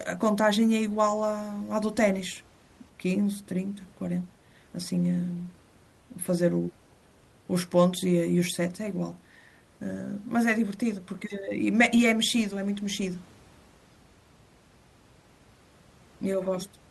a contagem é igual à, à do ténis, quinze trinta quarenta Assim, eh, fazer o- os pontos e, e os sets é igual. Ah, mas é divertido, porque e, me- e é mexido, é muito mexido. E eu gosto.